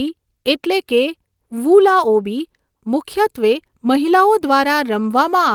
એટલે કે વૂ લાઓબી મુખ્યત્વે મહિલાઓ દ્વારા રમવામાં